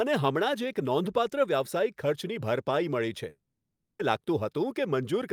મને હમણાં જ એક નોંધપાત્ર વ્યવસાયિક ખર્ચની ભરપાઈ મળી છે, લાગતું હતું કે મંજૂર